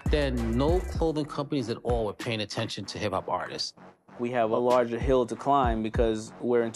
then, no clothing companies at all were paying attention to hip hop artists we have a larger hill to climb because we're